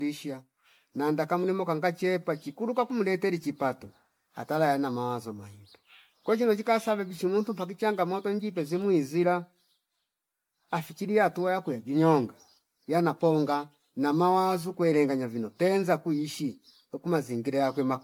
nanda kamnimo kanga chepa chikuruka kumreteri chipato atala yana mawazo mahipe kwa chino chika sababishe muntu mpaki changamoto njipe zimwi zila afichiria hatua yakwe ndinyonga yana ponga na mawazu kwelenga nanyivino tenza kuishi aku mazingira yakwe